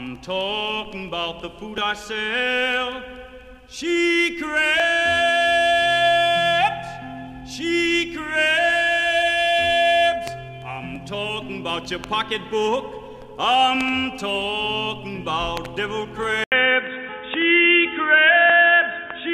talking about the food I sell. She crabs. She crabs. I'm talking about your pocketbook. I'm talking about devil crabs. She